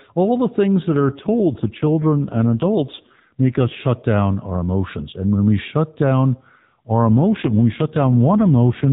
All the things that are told to children and adults make us shut down our emotions. And when we shut down our emotion, when we shut down one emotion,